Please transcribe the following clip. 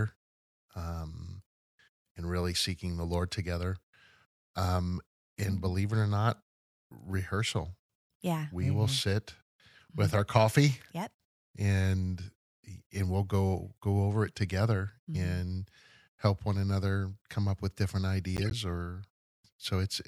um, and really seeking the lord together um, and mm-hmm. believe it or not rehearsal. Yeah. We mm-hmm. will sit with mm-hmm. our coffee. Yep. And and we'll go go over it together mm-hmm. and help one another come up with different ideas or so it's